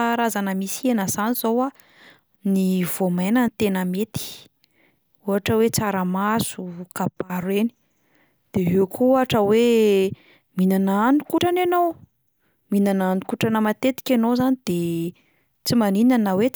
nentim-paharazana misy hena zany izao a, ny voamaina tena mety, ohatra hoe tsaramaso, kabaro ireny, de eo koa ohatra hoe mihinana haninkotrana ianao, mihinana haninkotrana matetika ianao zany de tsy maninona na hoe tsy